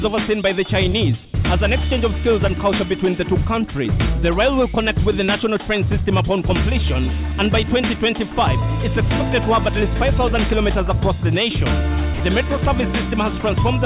overseen by the Chinese as an exchange of skills and culture between the two countries. The rail will connect with the national train system upon completion, and by 2025, it's expected to have at least 5,000 kilometers across the nation. The metro service system has transformed the